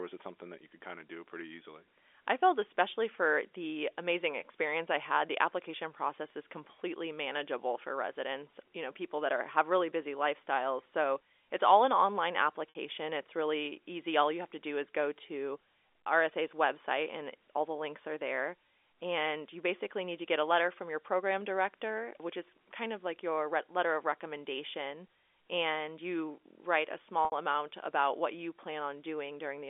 was it something that you could kind of do pretty easily? I felt especially for the amazing experience I had, the application process is completely manageable for residents, you know, people that are have really busy lifestyles. So it's all an online application. It's really easy. All you have to do is go to RSA's website and all the links are there. And you basically need to get a letter from your program director, which is kind of like your re- letter of recommendation and you write a small amount about what you plan on doing during the